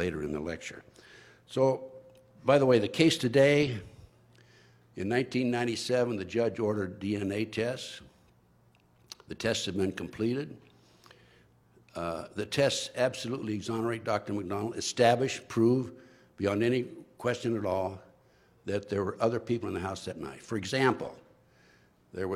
later in the lecture. So, by the way, the case today, in 1997, the judge ordered DNA tests. The tests have been completed. Uh, the tests absolutely exonerate Dr. MacDonald, establish, prove beyond any question at all that there were other people in the house that night. For example, there was